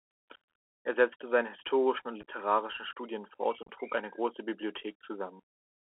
Er setzte seine historischen und literarischen Studien fort und trug eine grosse Bibliothek zusammen.